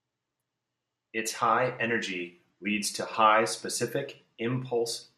Its high energy leads to high specific impulse